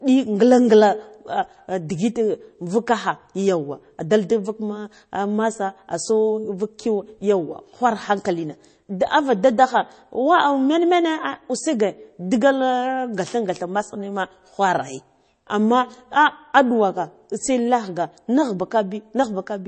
ɗi ngiba ngiba ah ndigil vukakha yauwa adalda vugma amasa aso unvuk kyau yenwa ghoara ah usuge digal gatha gatha mes ina ma ghwara ai amma ah aɗuwa ka sri laghga nagh baka ba nagh bakebi